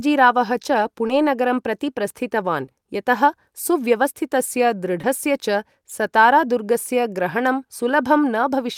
बालाजीरावः च पुणेनगरं प्रति प्रस्थितवान्, यतः सुव्यवस्थितस्य दृढस्य च सतारादुर्गस्य ग्रहणं सुलभं न